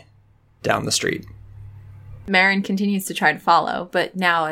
down the street. Marin continues to try to follow, but now at